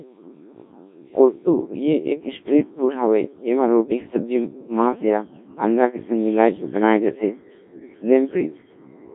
कोटो अउ लेम्परिस भी एमन